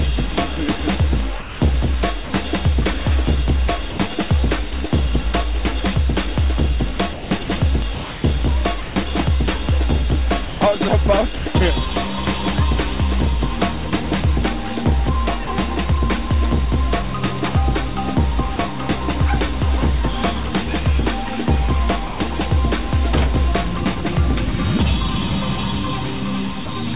I was about to.